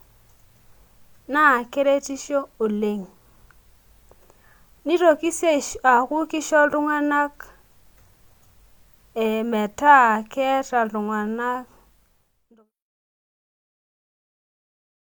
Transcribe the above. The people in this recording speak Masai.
naa keretisho Oleng. nitoki sii aaku kisho iltunganak ee metaa keeta iltui entokitin naijo mpesa